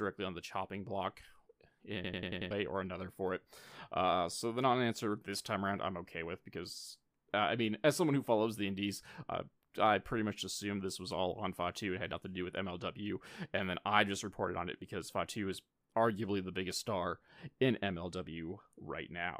directly on the chopping block in way or another for it. Uh, so the non-answer this time around, I'm okay with because uh, I mean, as someone who follows the indies, uh, I pretty much assumed this was all on Fatu. It had nothing to do with MLW, and then I just reported on it because Fatu is arguably the biggest star in MLW right now.